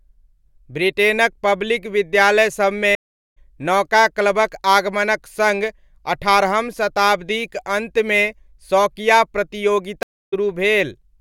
ब्रिटेनक public विद्यालयसबमे 'नौका क्लब'क आगमनक सङ्ग अट्ठारहम शताब्दीक अन्तमे शौकिया प्रतियोगिता शुरू भेल।